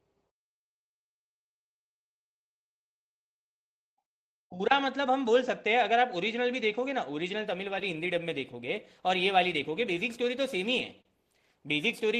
पूरा मतलब हम बोल सकते हैं अगर आप ओरिजिनल भी देखोगे ना ओरिजिनल तमिल वाली हिंदी डब में देखोगे और ये वाली देखोगे बेसिक स्टोरी तो सेम ही है बेसिक स्टोरी